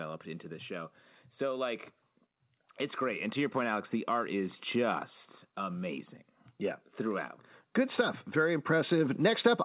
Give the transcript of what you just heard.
developed into the show. So, like, it's great. And to your point, Alex, the art is just amazing. Yeah. Throughout. Good stuff. Very impressive. Next up, Iron